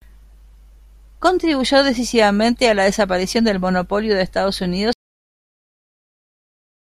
Contribuyó decisivamente a la desaparición del monopolio de Estados Unidos